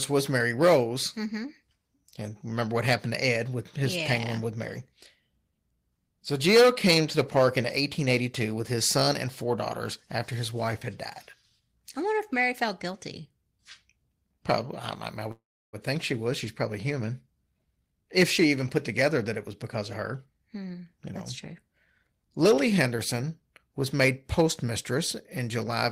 was Mary Rose. Mm-hmm. And remember what happened to Ed with his yeah. penguin with Mary. So Geo came to the park in 1882 with his son and four daughters after his wife had died. I wonder if Mary felt guilty. Probably, I, I would think she was. She's probably human. If she even put together that it was because of her. Hmm, you know. That's true. Lily Henderson was made postmistress in July of